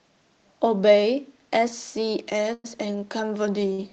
Obey S C S and Kat Von D